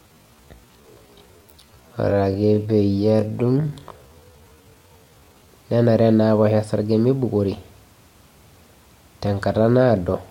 Ore ake peiye adung'u neneree naa paa ayaa saarje meibokori te nkaata naadoo